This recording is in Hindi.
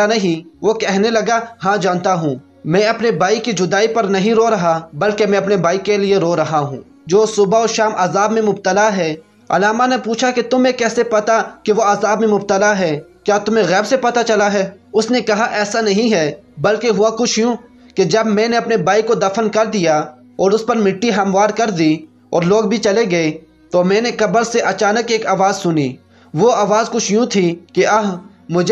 नहीं वो कहने लगा हाँ जानता हूँ मैं अपने भाई की जुदाई पर नहीं रो रहा बल्कि मैं अपने भाई के लिए रो रहा हूँ जो सुबह और शाम अजाब में मुबतला है अलामा ने पूछा कि तुम्हें कैसे पता कि वो अजाब में मुबतला है क्या तुम्हें गैब से पता चला है उसने कहा ऐसा नहीं है बल्कि हुआ कुछ यूँ कि जब मैंने अपने भाई को दफन कर दिया और उस पर मिट्टी हमवार कर दी और लोग भी चले गए तो मैंने कब्र से अचानक एक आवाज़ सुनी वो आवाज़ कुछ यूँ थी कि आह मुझे